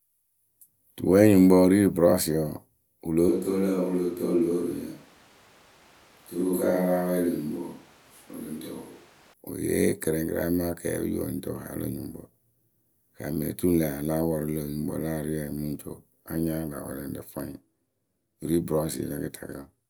tuwɛɛnyuŋkpǝ wɨ ri rɨ bɨrɔsɩyǝ wǝǝ wɨ lóo toŋ lǝ wǝ́ wɨ lóo toolu loh oroŋyǝ. oturu kǝ́ a ya láa wɛɛ lö nyuŋkpǝ wǝǝ wɨ lɨŋ tɨ wɨ yee kɨrɛŋkǝ rɛ amaa gaamɛ oturu ŋlë a ya láa pɔrʊ lö nyuŋkpǝ la ariɛyǝ o mɨ ŋ co a nya lä wɛlɛŋrǝ fwanyɩ wɨ ri bɨrɔsɩyǝ la kɨtakǝ wǝ.,